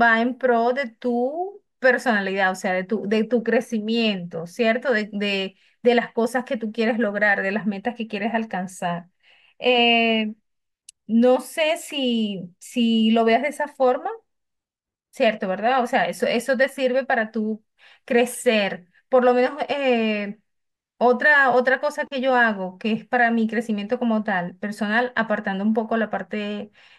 va en pro de tu personalidad, o sea, de tu, de tu crecimiento, ¿cierto? De, de, de las cosas que tú quieres lograr, de las metas que quieres alcanzar. Eh, no sé si, si lo veas de esa forma, ¿cierto? ¿Verdad? O sea, eso, eso te sirve para tú crecer. Por lo menos, eh, otra, otra cosa que yo hago, que es para mi crecimiento como tal, personal, apartando un poco la parte